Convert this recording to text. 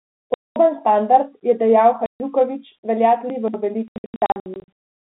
Podoben standard, je dejal Hajdukovič, velja tudi v Veliki Britaniji.